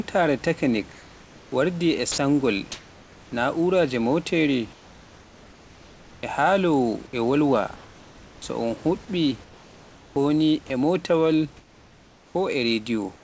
ɓamtaare teknik wardi e saanjol, na'uraje moteri e haaloowo e wolwa so un huɓɓa kone e motaawal ko rediyo